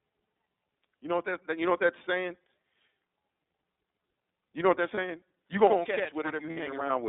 You know what that's, you know what that's saying? You know what that's saying? You're going to catch whatever you're hanging around